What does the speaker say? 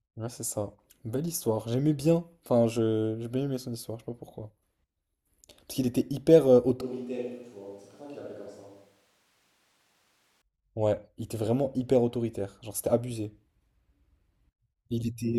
Ouais, c'est ça. Belle histoire. J'aimais bien. Enfin, je... j'ai bien aimé son histoire, je sais pas pourquoi. Parce qu'il était hyper euh, autoritaire et tout, tu vois. C'est pour ça qu'il l'appelait comme ça. Ouais, il était vraiment hyper autoritaire. Genre, c'était abusé. Il était